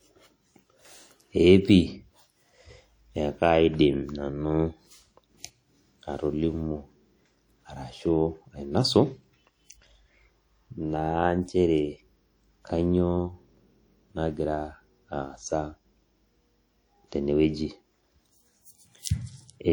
Eepii ekaidim nanu atolimu arashu ainosu na nchere kanyio nagira aasa tenewueji